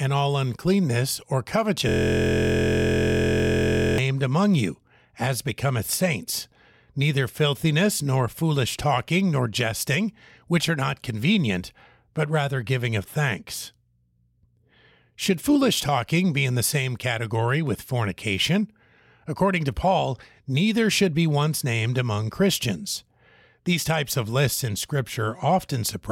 and all uncleanness or covetousness, named among you, as becometh saints, neither filthiness, nor foolish talking, nor jesting, which are not convenient, but rather giving of thanks. Should foolish talking be in the same category with fornication? According to Paul, neither should be once named among Christians. These types of lists in Scripture often surprise